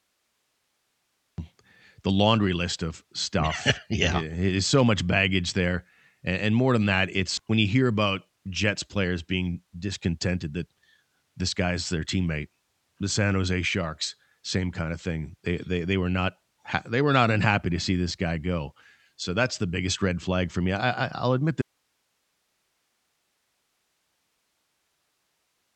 the laundry list of stuff. yeah, is eh, eh, so much baggage there, and, and more than that, it's when you hear about Jets players being discontented that this guy's their teammate, the San Jose Sharks, same kind of thing. They they they were not they were not unhappy to see this guy go. So that's the biggest red flag for me. I, will admit there's